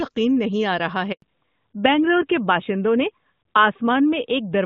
یقین نہیں آ رہا ہے! بنگلور کے باشندوں نے آسمان میں ایک